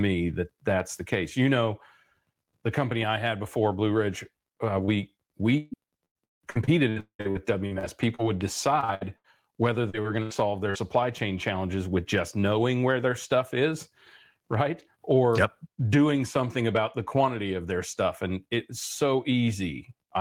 me that that's the case. You know, the company I had before Blue Ridge, uh, we we competed in a way with WMS. People would decide whether they were going to solve their supply chain challenges with just knowing where their stuff is, right? Or yep. doing something about the quantity of their stuff. And it's so easy. I